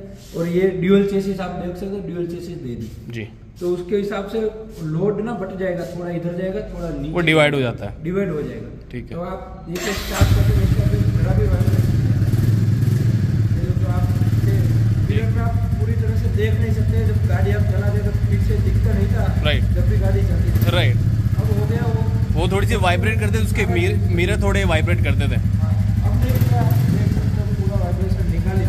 और ये dual chassis आप देख सकते हो ड्यूअल चेसिस दे दी जी तो उसके हिसाब से लोड ना बट जाएगा थोड़ा इधर जाएगा थोड़ा नीचे वो डिवाइड हो जाता है डिवाइड हो जाएगा ठीक है तो आप ये तो स्टार्ट करके देखते हैं जरा भी तो आप मिनट में आप पूरी तरह से देख नहीं सकते जब गाड़ी आप चलाते तो पीछे दिखता नहीं था राइट जब भी गाड़ी चलती थी राइट अब हो गया वो वो थोड़ी सी वाइब्रेट करते थे उसके मीरे हाँ, थोड़े वाइब्रेट करते थे हाँ,